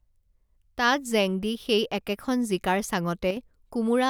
তাত জেংদি সেই একেখন জিকাৰ চাঙতে কোমোৰা